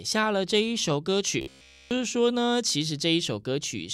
下了这一首歌曲。也就是说呢，其实这一首歌曲